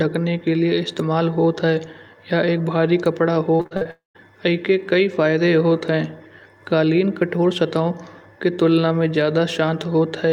ढकने के लिए इस्तेमाल होता है। यह एक भारी कपड़ा होत है। याके कई फायदे होते हैं। कालीन कठोर सतह की तुलना में ज्यादा शांत होता।